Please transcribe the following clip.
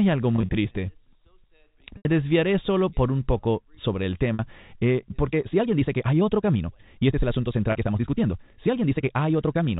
algo muy triste, me desviaré solo por un poco sobre el tema, eh, porque si alguien dice que hay otro camino, y este es el asunto central que estamos discutiendo, si alguien dice que hay otro camino,